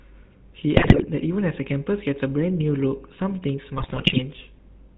he added that even as the campus gets A brand new look some things must not change